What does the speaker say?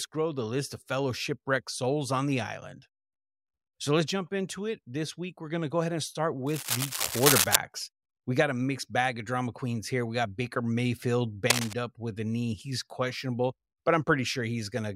grow the list of fellow shipwrecked souls on the island. So let's jump into it. This week, we're going to go ahead and start with the quarterbacks. We got a mixed bag of drama queens here. We got Baker Mayfield banged up with a knee. He's questionable, but I'm pretty sure he's going to